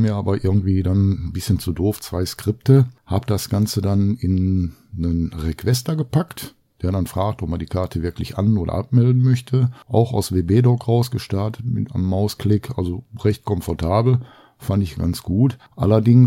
mir aber irgendwie dann ein bisschen zu doof, zwei Skripte, habe das Ganze dann in einen Requester gepackt der dann fragt, ob man die Karte wirklich an- oder abmelden möchte. Auch aus WB-Doc rausgestartet mit einem Mausklick, also recht komfortabel, fand ich ganz gut. Allerdings